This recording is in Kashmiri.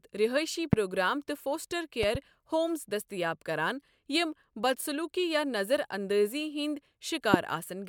رہٲیشی پروگرام تہٕ فوسٹر کیئر ہومز دٔستیاب کران یِم بدسلوٗکی یا نَظَر اَندٲزی ہِنٛدۍ شِکار آسن